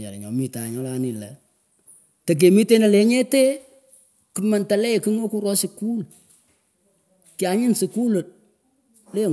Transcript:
wecharah nyohmitah nyohlanih lah tekemitenah lenyeteh kmandeleo kigh nyo kuroh skull kyanyin skullih leh